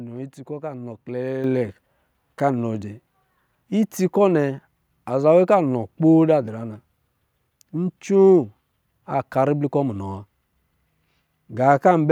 nɔ itsi kɔ̄, ka nɔ klɛlɛlɛ, ka lo jɛ, itsi kɔ̄ nnɛ aza we kɔ̄ a nɔ kpoo dadra nna ncoo, aka ribli kɔ̄ munɔ wa gā kɔ̄ a